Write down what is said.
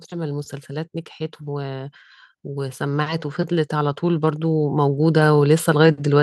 ما المسلسلات نجحت و... وسمعت وفضلت على طول برضو موجودة ولسه لغاية دلوقتي